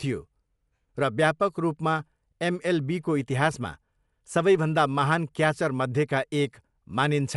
थियो र व्यापक रूपमा एमएलबीको इतिहासमा सबैभन्दा महान क्याचरमध्येका एक मानिन्छन्।